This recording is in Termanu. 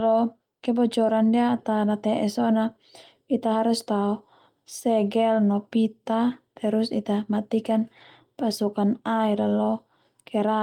kalo kebocoran ndia ana ta nate'e sone ita hrus tao segel no pita terus Ita matikan pasokan air a lo keran